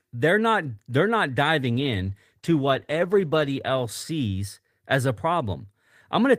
They're not they're not diving in to what everybody else sees as a problem. I'm going to